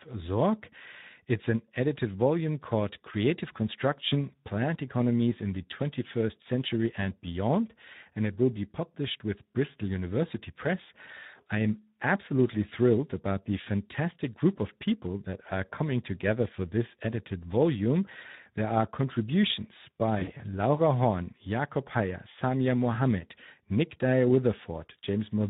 Sorg. It's an edited volume called Creative Construction Planned Economies in the 21st Century and Beyond, and it will be published with Bristol University Press. I am absolutely thrilled about the fantastic group of people that are coming together for this edited volume. There are contributions by Laura Horn, Jakob Heyer, Samia Mohammed, Nick Dyer Witheford, James